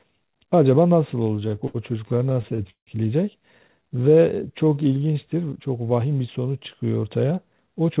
Acaba nasıl olacak? O çocukları nasıl etkileyecek? Ve çok ilginçtir. Çok vahim bir sonuç çıkıyor ortaya. O